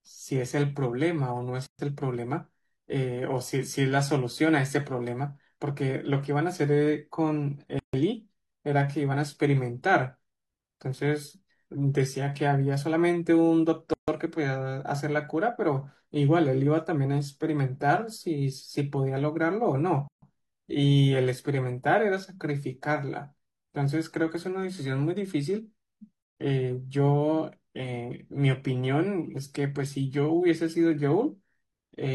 si es el problema o no es el problema, eh, o si, si es la solución a ese problema, porque lo que van a hacer eh, con Eli era que iban a experimentar. Entonces decía que había solamente un doctor que podía hacer la cura, pero igual él iba también a experimentar si, si podía lograrlo o no. Y el experimentar era sacrificarla. Entonces creo que es una decisión muy difícil. Eh, yo, eh, mi opinión es que pues si yo hubiese sido Joel,